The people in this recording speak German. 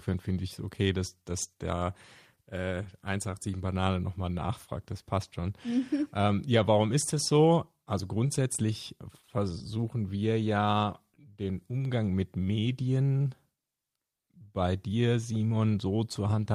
finde ich es okay, dass, dass der äh, 187 Banane nochmal nachfragt, das passt schon. ähm, ja, warum ist das so? Also grundsätzlich versuchen wir ja den Umgang mit Medien bei dir, Simon, so zu handhaben,